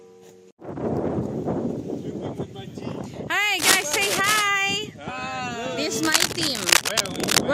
say hi. Hi. This is my team. Where are we? Where, Where